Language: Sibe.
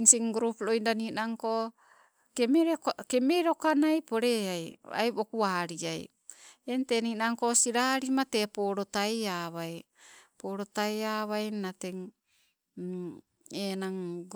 grup loida ninangko, kemeoi kemelokaina polleaii aii wokuu aliai. Eng tee ninangko sila alima tee polo taiawai, polo tai awainna teng, enang